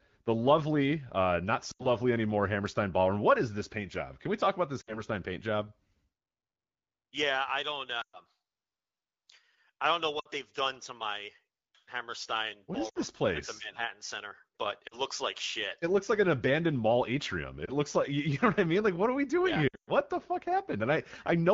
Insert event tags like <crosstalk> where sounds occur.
the lovely, uh, not so lovely anymore Hammerstein Ballroom. What is this paint job? Can we talk about this Hammerstein paint job? Yeah, I don't. Uh, I don't know what they've done to my Hammerstein. What is this place? At the Manhattan Center, but it looks like shit. It looks like an abandoned mall atrium. It looks like <laughs> you know what I mean. Like, what are we doing yeah. here? What the fuck happened? And I I know